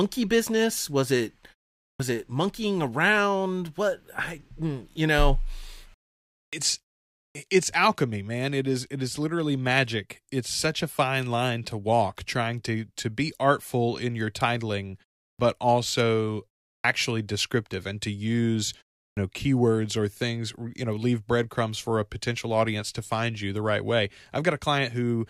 monkey business? Was it was it monkeying around? What I mm, you know, it's it's alchemy, man. It is it is literally magic. It's such a fine line to walk, trying to to be artful in your titling, but also actually descriptive and to use you know keywords or things you know leave breadcrumbs for a potential audience to find you the right way i've got a client who